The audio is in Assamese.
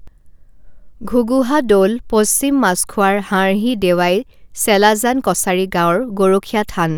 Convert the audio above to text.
ঘুগুহা দৌল পশ্চিম মাছখোৱাৰ হাৰ্হি দেৱায় চেলাজান কছাৰী গাঁৱৰ গৰখীয়া থান